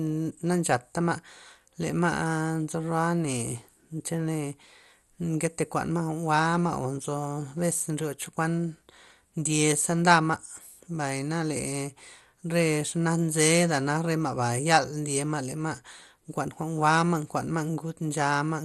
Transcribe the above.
na nchata ma' le ma' nzo ro'a ne chele nkete kuan ma' jwa'n jwa'ma o nzo abes chokuan ndiez ze nda ma', mbay na le xe nak re nzeda re ma' ba yal ndye ma' le ma' nkuan jwa'n jwa'ma' nkuan ma' ngud jwa'ma',